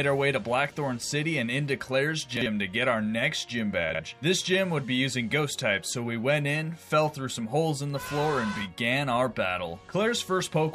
our way to Blackthorn City and into Clair's Gym to get our next Gym Badge. This gym would be using Ghost types, so we went in, fell through some holes in the floor, and began our battle. Clair's first Pokemon